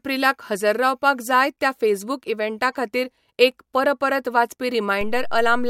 एप्रिलाक हजर रावपाक जाय त्या फेसबूकइव्हॅन्टाखातीर एक परपरत वाजपी रीमाइन्डर आलार्म